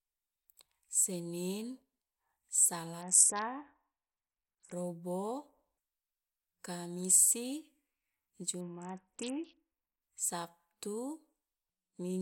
Senin, salasa, robo, kamisi, jumati, sabtu,